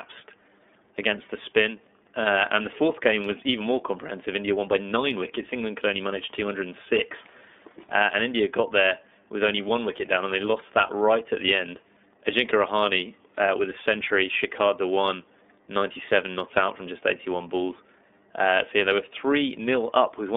against the spin. Uh, and the fourth game was even more comprehensive. India won by nine wickets. England could only manage 206. Uh, and India got there with only one wicket down, and they lost that right at the end. Ajinkya Rahane uh, with a century, the one, 97 not out from just 81 balls. Uh, so yeah, they were 3 0 up with